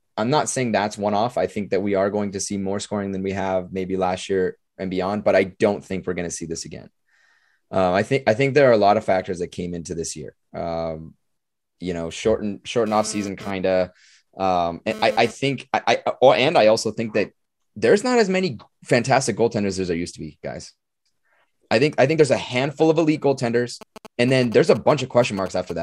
I'm not saying that's one off. I think that we are going to see more scoring than we have maybe last year and beyond, but I don't think we're going to see this again. Uh, I think I think there are a lot of factors that came into this year. Um, you know, shortened shortened off season, kind of. Um, and I, I think I, I oh, and I also think that there's not as many fantastic goaltenders as there used to be, guys. I think I think there's a handful of elite goaltenders. And then there's a bunch of question marks after